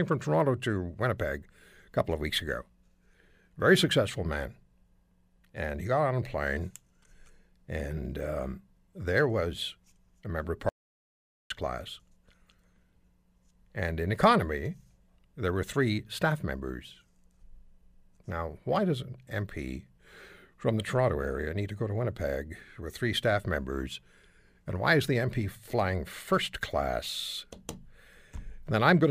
from Toronto to Winnipeg a couple of weeks ago. Very successful man. And he got on a plane, and um, there was a member of parliament class. And in economy, there were three staff members. Now, why does an MP from the Toronto area need to go to Winnipeg with three staff members? And why is the MP flying first class? then I'm going